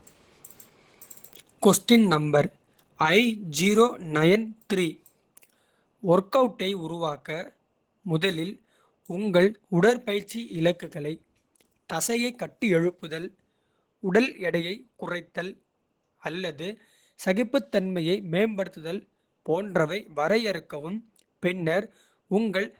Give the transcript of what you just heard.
வொர்க்அவுட்டை உருவாக்க முதலில் உங்கள். உடற்பயிற்சி இலக்குகளை தசையை கட்டியெழுப்புதல். உடல் எடையை குறைத்தல் அல்லது சகிப்புத்தன்மையை. மேம்படுத்துதல் போன்றவை வரையறுக்கவும். பின்னர் உங்கள்